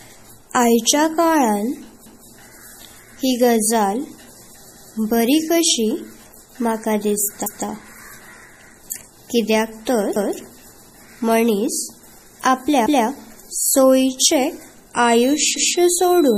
आजच कालान हे गजल बरी कशी म्हाका दिसता, कारण मानिस आपले सोयिचे आयुष्य सोडून जगान